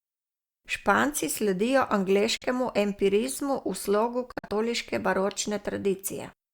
Španci sledijo angleškemu empirizmu v slogu katoliške baročne tradicije.